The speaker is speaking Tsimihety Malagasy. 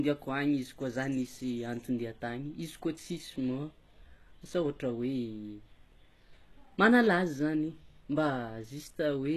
antondiako any izy koa zah nisy antodia tany izy koa tsisy moa asa ohatra hoe manala azy zany mba jista